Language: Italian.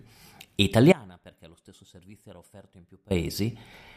e italiana, paesi,